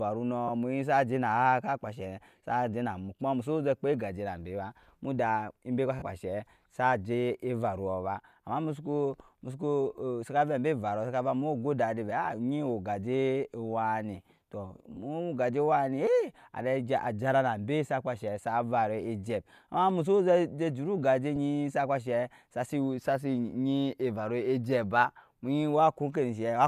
nɔɔ mu enyi sajɛ ka kpashɛ sa jɛ namu tuma musu zɛ kpɛgajɛ nambɛ ba muda embɛsa kpashɛ sa ajɛ ɛvaru ba ama musuku saka vɛi ambɛ vara sakaba mu gɔdadi avɛi agyi wɛi gatɛ ewani tɔɔ mu gajɛ wani ajɛ jara na ambɛ sa kpashɛ sa varu ejip amma musu jɛ juru ogajɛ gyi sasi enyi evaru ɛjip ba mu jyi wa konkai